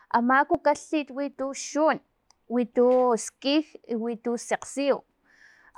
ama kukalhit witu xun witu skij witu sakgsiw